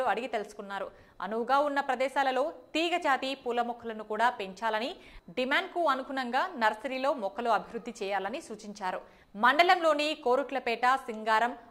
అడిగి తెలుసుకున్నారు అనువుగా ఉన్న ప్రదేశాలలో తీగ జాతి పూల మొక్కలను కూడా పెంచాలని డిమాండ్కు అనుగుణంగా నర్సరీలో మొక్కలు అభివృద్ధి చేయాలని సూచించారు మండలంలోని కోరుట్లపేట సింగారం